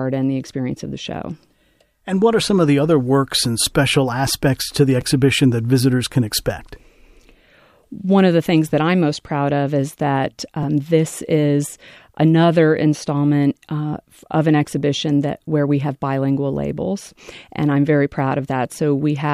and the experience of the show. And what are some of the other works and special aspects to the exhibition that visitors can expect? one of the things that I'm most proud of is that um, this is another installment uh, of an exhibition that where we have bilingual labels, and I'm very proud of that. So we have